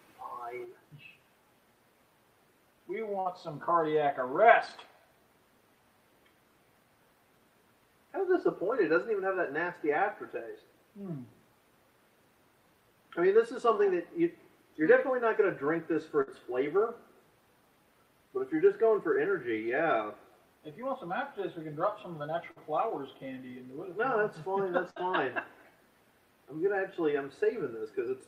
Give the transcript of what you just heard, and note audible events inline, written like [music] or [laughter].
Fine. We want some cardiac arrest. disappointed. It doesn't even have that nasty aftertaste. Mm. I mean, this is something that you, you're definitely not going to drink this for its flavor. But if you're just going for energy, yeah. If you want some aftertaste, we can drop some of the natural flowers candy into it. No, that's fine. That's fine. [laughs] I'm gonna actually. I'm saving this because it's